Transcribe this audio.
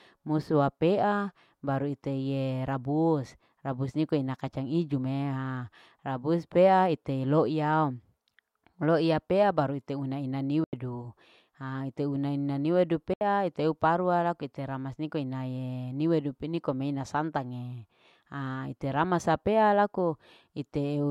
musua pea baru ite iye rabus. rabus niko ina kacang ijo me ha rabus pea ite loiya. liya pea baru unai inani weidu haa ite una niweidu pea iteu parua laku ite ramas niko inaie niweidu pe nikome au na santage haa ite ramas pea laku ite eu